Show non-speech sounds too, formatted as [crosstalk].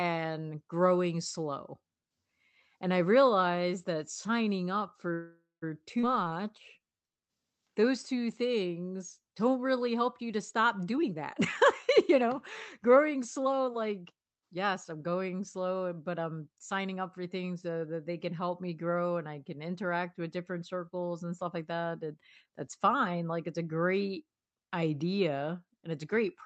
and growing slow. And I realized that signing up for too much, those two things don't really help you to stop doing that. [laughs] you know, growing slow, like, yes, I'm going slow, but I'm signing up for things so that they can help me grow and I can interact with different circles and stuff like that. And that's fine. Like, it's a great idea and it's a great